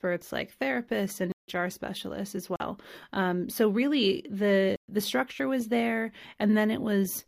experts like therapists and HR specialists as well. Um, so really, the the structure was there, and then it was